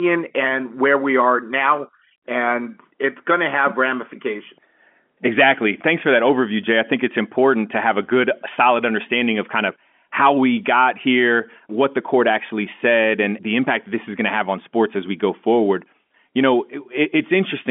and where we are now and it's going to have ramifications. Exactly. Thanks for that overview, Jay. I think it's important to have a good, solid understanding of kind of how we got here, what the court actually said, and the impact that this is going to have on sports as we go forward. You know, it, it's interesting,